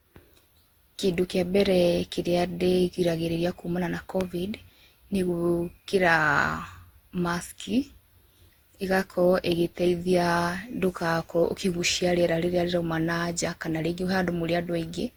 Kĩndũ kĩa mbere kĩrĩa ndĩrĩgagĩrĩria kumana na Covid ,nĩgwĩkĩraa maciki. Ĩgakorwo ĩgĩteithia ndũgakorwo ũkĩgucia riera rĩrĩa rĩraumana na nja kana hehandũ kũrĩ andũ aingĩ,